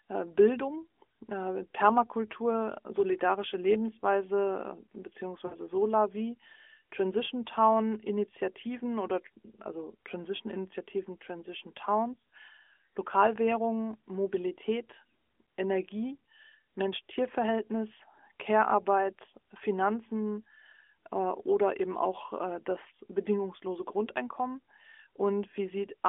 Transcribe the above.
Äh, Bildung, äh, Permakultur, solidarische Lebensweise äh, beziehungsweise Solavi, Transition Town Initiativen oder also Transition Initiativen, Transition Towns, Lokalwährung, Mobilität, Energie, Mensch-Tier-Verhältnis, Care-Arbeit, Finanzen äh, oder eben auch äh, das bedingungslose Grundeinkommen und wie sieht